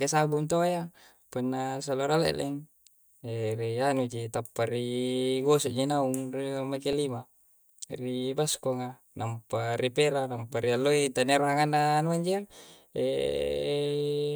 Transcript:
sabung toayya, punna saloara le'leng. Eri anu ji, tappa ri goso' ji naung ri mmake lima ri baskonga nampa ri pera nampa rialloi talia rahanganna anua njia